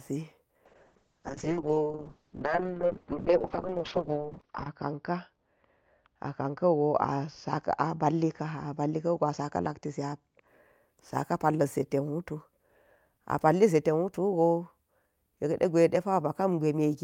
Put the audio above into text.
wutu wu go a zi azi wugo da̱ not wude opak not sogo a kanka, a kan ka̱ wugo a ba balika, abalika̱ wugo a sa ka lak tize, a saka pala̱t ze ten wutu, a palli ze ten wutu wugo yek de gwe dep aba kan gwemegide